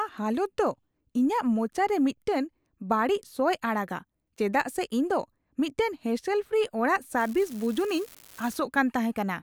ᱦᱟᱞᱚᱛ ᱫᱚ ᱤᱧᱟᱜ ᱢᱚᱪᱟᱨᱮ ᱢᱤᱫᱴᱟᱝ ᱵᱟᱹᱲᱤᱡ ᱥᱚᱭ ᱟᱲᱟᱜᱼᱟ ᱪᱮᱫᱟᱜ ᱥᱮ ᱤᱧ ᱫᱚ ᱢᱤᱫᱴᱟᱝ ᱦᱮᱥᱮᱞ ᱯᱷᱨᱤ ᱚᱲᱟᱜ ᱥᱟᱹᱨᱵᱷᱤᱥ ᱵᱩᱡᱩᱱᱤᱧ ᱟᱥᱚᱜ ᱠᱟᱱ ᱛᱟᱦᱮᱸ ᱠᱟᱱᱟ ᱾